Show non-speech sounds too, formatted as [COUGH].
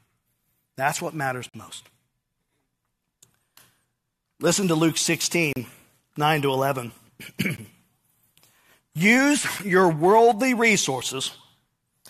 That's what matters most. Listen to Luke 16, 9 to 11. [CLEARS THROAT] Use your worldly resources